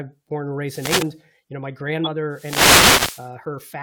was born and raised in England. You know, my grandmother ended up uh, her